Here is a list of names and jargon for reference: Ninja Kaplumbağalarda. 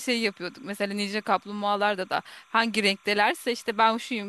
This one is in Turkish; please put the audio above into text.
şey yapıyorduk. Mesela Ninja Kaplumbağalarda da hangi renktelerse işte ben şuyum